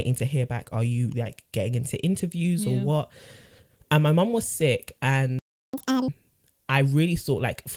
waiting to hear back. Are you like getting into interviews yeah. or what? And my mum was sick, and um, I really thought, like, for